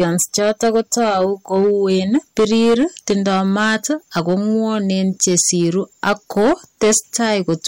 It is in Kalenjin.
choto ko tau ko uuen, birir, tindo mat ak ng'wanen che siru ako testai